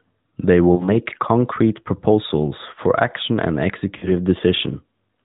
They will make concrete proposals for action and executive decision.